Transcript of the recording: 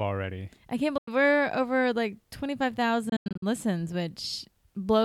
already. I can't believe we're over like 25,000 listens, which blows